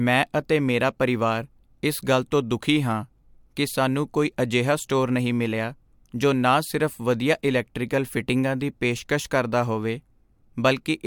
ਮੈਂ ਅਤੇ ਮੇਰਾ ਪਰਿਵਾਰ ਇਸ ਗੱਲ ਤੋਂ ਦੁੱਖੀ ਹਾਂ ਕਿ ਸਾਨੂੰ ਕੋਈ ਅਜਿਹਾ ਸਟੋਰ ਨਹੀਂ ਮਿਲਿਆ ਜੋ ਨਾ ਸਿਰਫ਼ ਵਧੀਆ ਇਲੈਕਟ੍ਰੀਕਲ ਫਿਟਿੰਗਾਂ ਦੀ ਪੇਸ਼ਕਸ਼ ਕਰਦਾ ਹੋਵੇ ਬਲਕਿ